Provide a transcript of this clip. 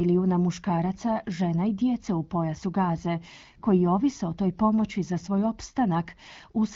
milijuna muškaraca, žena i djece u pojasu Gaze, koji ovise o toj pomoći za svoj opstanak usred